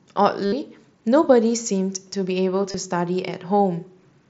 oddly nobody seemed to be able to study at home